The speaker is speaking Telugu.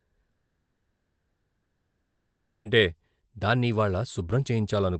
ఎందుకంటే దాన్ని ఇవాళ శుభ్రం చేయించాలనుకున్నా.